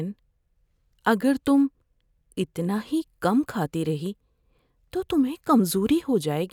اگر تم اتنا ہی کم کھاتی رہی تو تمہیں کمزوری ہو جائے